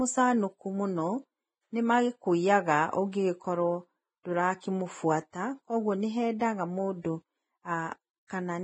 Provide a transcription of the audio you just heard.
mũcanũku mũno nĩmagĩkũiyaga ũngĩgikorwo ndũrakĩmũbwata, koguo nĩhendaga mũndũ, kana